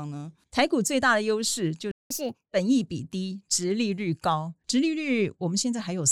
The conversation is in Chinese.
呢？台股最大的优势就是本益比低，殖利率高，殖利率我们现在还有